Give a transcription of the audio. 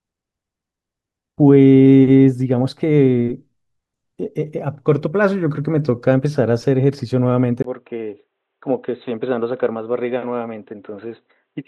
Pues digamos que eh, eh, eh, a corto plazo yo creo que me toca empezar a hacer ejercicio nuevamente porque como que estoy empezando a sacar más barriga nuevamente, entonces, y